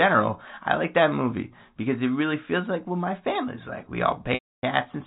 general, I like that movie because it really feels like what my family's like. We all paint cats and